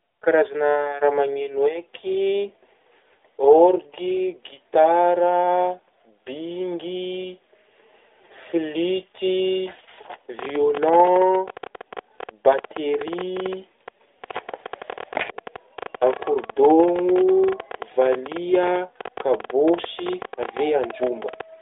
Karazagna raha maneno haiky ôrigy gitara bingy flute-y violant batery ankorodaono valiha kabôsy avy eo anjomba.